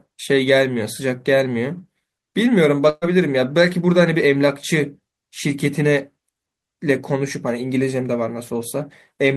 şey gelmiyor, sıcak gelmiyor. Bilmiyorum bakabilirim ya. Belki burada hani bir emlakçı şirketine ile konuşup hani İngilizcem de var nasıl olsa.